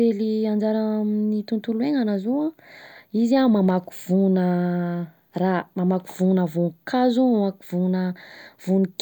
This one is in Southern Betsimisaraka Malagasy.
tantely anjara amin’ny tontolo iainana zao an, izy a, mamaky vognona raha, mamaky vognona voankazo, mamaky vognona vonikazo